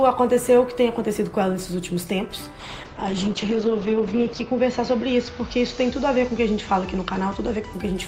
aconteceu o que tem acontecido com ela nesses últimos tempos, a gente resolveu vir aqui conversar sobre isso, porque isso tem tudo a ver com o que a gente fala aqui no canal, tudo a ver com o que a gente